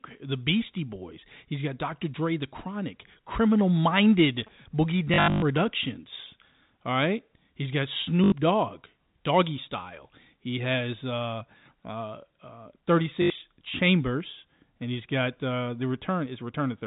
the Beastie Boys. He's got Dr. Dre, the Chronic, Criminal Minded, Boogie Down Productions. All right, he's got Snoop Dogg, Doggy Style. He has uh, uh, uh Thirty Six Chambers. And he's got uh, the return is return of